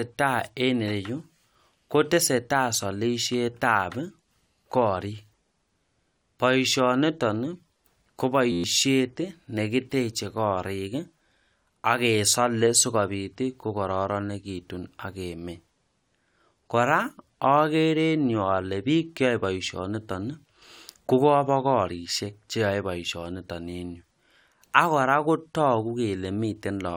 en ireyu kotesetai solishet ab koriik, boishoniton iih ko boishet negiteche koriik iih ak kesole sigobiit iih kogororegitun ak kemeny, kora ogere en yu ole biik cheyoe boishoniton iih ko kobogorishek cheyoe boishoniton en yuu, ak kora kotogu kele miten